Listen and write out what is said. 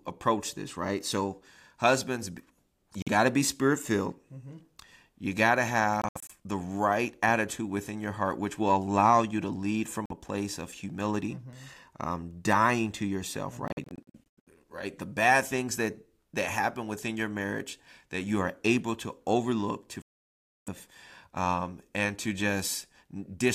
approach this, right? So husbands, you got to be spirit filled. Mm-hmm. You got to have the right attitude within your heart, which will allow you to lead from a place of humility, mm-hmm. um, dying to yourself, mm-hmm. right? Right. The bad things that that happen within your marriage that you are able to overlook, to um, and to just